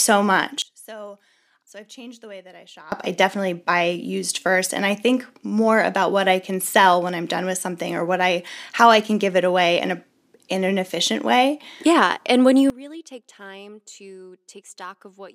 so much. So so I've changed the way that I shop. I definitely buy used first and I think more about what I can sell when I'm done with something or what I how I can give it away and in an efficient way. Yeah. And when you really take time to take stock of what